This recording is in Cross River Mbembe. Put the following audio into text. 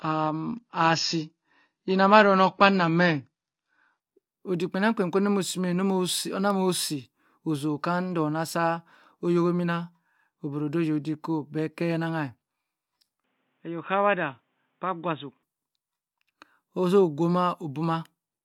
asi yin aro kpenem-meh odik kpenang kpen kwo usi meh kwo moh usi anamo usi usokan kwa si namaro okpanem ameh odikpenang kpen kwu usi meh uno moh usi onamoh usi usok kam intonah sah oyokhi mina oboro udio oyok dikop keh enangha ayok kwa wada pah gwa atuk oso ogwo ma obuma